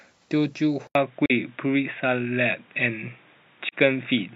Teochew Huat Kueh Putri Salad and Chicken Feet